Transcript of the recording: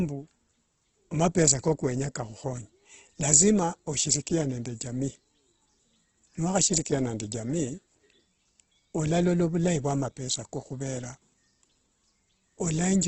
mbu mapesa ko wenya kahukhonye lazima oshirikiane nde jamii niwakhashirikiana nde jamii olalola vulai vwa mapesa ko khuvera olenjisia